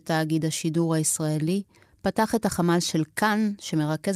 שתאגיד השידור הישראלי פתח את החמ"ל של כאן, שמרכז